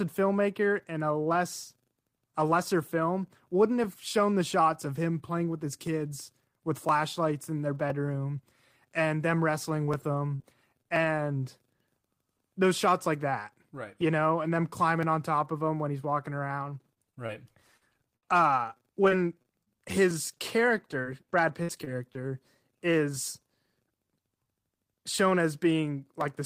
filmmaker and a less a lesser film wouldn't have shown the shots of him playing with his kids with flashlights in their bedroom and them wrestling with them and those shots like that. Right. You know, and them climbing on top of him when he's walking around. Right. Uh when his character, Brad Pitt's character, is shown as being like the